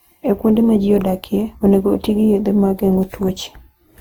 E kuonde ma ji odakie, onego oti gi yedhe ma geng'o tuoche.